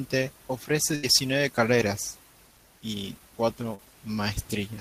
ofrece diecinueve carreras, y cuatro maestrías.